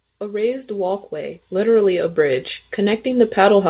A raised walkway, literally a bridge, connecting the paddle houses